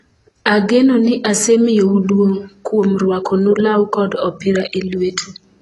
Ageno ni asemiyou duong ' kuom rwakonu law kod opira e lwetu.